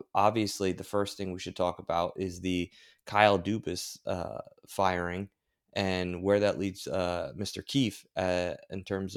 obviously, the first thing we should talk about is the Kyle Dubas uh, firing and where that leads uh, Mr. Keefe uh, in terms